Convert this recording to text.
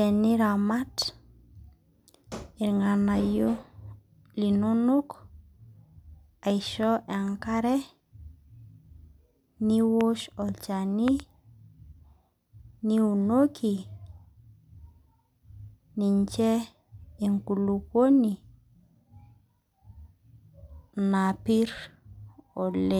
teniramat irnganayio linonok aisho enkare ninoki enkulukuoni napir oleng